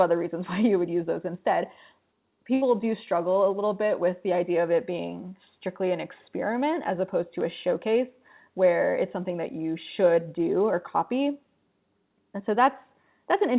other reasons why you would use those instead people do struggle a little bit with the idea of it being strictly an experiment as opposed to a showcase where it's something that you should do or copy. And so that's that's an